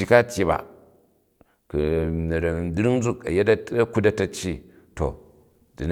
ka, a tyyi ba. Ku̱ a̱mbyring a̱ yet a̱kut a̱ta̱eyi to hi